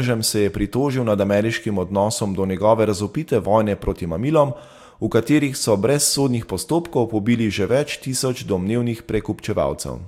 se je pritožil nad ameriškim odnosom do njegove razvpite vojne proti mamilom, v kateri so brez sodnih postopkov pobili že več tisoč domnevnih prekupčevalcev.